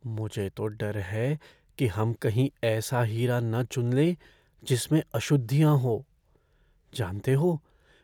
मुझे तो डर है कि हम कहीं ऐसा हीरा न चुन लें जिसमें अशुद्धियाँ हो। जानते हो,